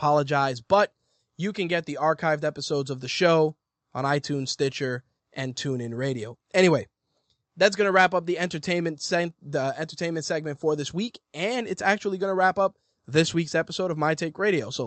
apologize, but you can get the archived episodes of the show on iTunes, Stitcher, and TuneIn Radio. Anyway, that's going to wrap up the entertainment se- the entertainment segment for this week and it's actually going to wrap up this week's episode of My Take Radio. So